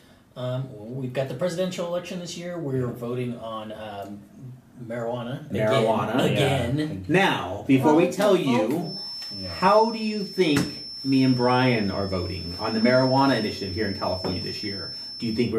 Um, well, we've got the presidential election this year. We're voting on um, marijuana. Marijuana again. again. Now, before we tell you, how do you think me and Brian are voting on the marijuana initiative here in California this year? Do you think we're